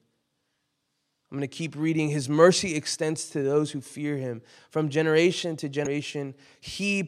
I'm going to keep reading. His mercy extends to those who fear him. From generation to generation, he